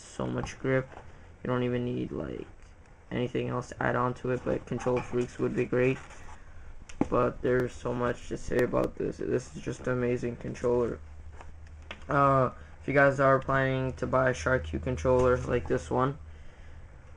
so much grip. You don't even need like anything else to add on to it. But KontrolFreeks would be great. But there's so much to say about this. This is just an amazing controller. Uh, if you guys are planning to buy a Shark Q controller like this one,